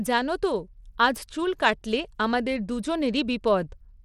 জানো তো, আজ চুল কাটলে আমাদের দুজনেরই বিপদ।